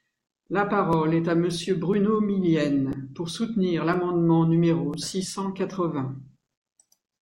La parole est à Monsieur Bruno Millienne, pour soutenir l’amendement numéro six cent quatre-vingts.